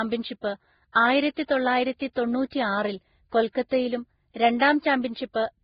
championship ആയിരത്തിതൊള്ളായിരത്തിതൊണ്ണൂറ്റാറില്‍ കൊൽക്കത്തയിലും രണ്ടാം ചാമ്പ്യൻഷിപ്പ്